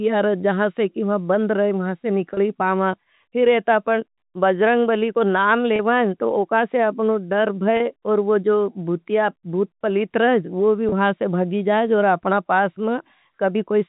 रह। जहां से कीमा बंद रहें महाँ से निकली पामां बजरंग बली को नाम ले। बाएं तो उकासे अपनो धर भय और जो भूत पलीत रह जो भागी जाएं। और अपना पास में कभी कोई